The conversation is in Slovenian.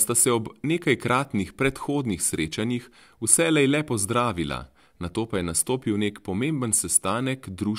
sta se ob nekajkratnih predhodnih srečanjih vselej le pozdravila, nato pa je nastopil nek pomemben sestanek Društva